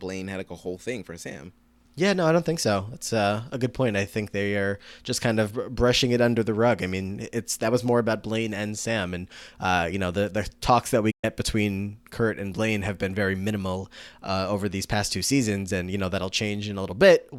Blaine had like a whole thing for Sam. Yeah, no, I don't think so. That's uh, a good point. I think they are just kind of brushing it under the rug. I mean, it's that was more about Blaine and Sam, and uh, you know, the the talks that we get between Kurt and Blaine have been very minimal uh, over these past two seasons, and you know that'll change in a little bit